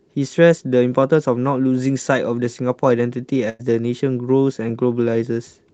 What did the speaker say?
he stresses the importance of not losing sight of the Singapore identity as the nation grows and globalises